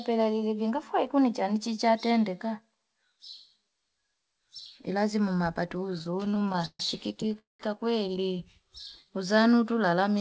lilapeleleia ngafue kuni chanchi cha tendeka ilazima napate uzunu masikitika kweli kuzanu tu lala